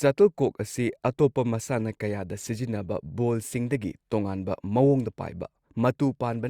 shuttlecock ꯑꯁꯤ ꯑꯇꯣꯞꯄ ꯃꯁꯥꯟꯅ ꯀꯌꯥꯗ ꯁꯤꯖꯤꯟꯅꯕ ꯕꯣꯜꯁꯤꯡꯗꯒꯤ ꯇꯣꯉꯥꯟꯕ ꯃꯋꯣꯡꯗ ꯄꯥꯏꯕ ꯃꯇꯨ ꯄꯥꯟꯕ